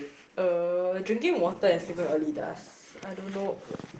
uh drinking water and sleeping early does I don't know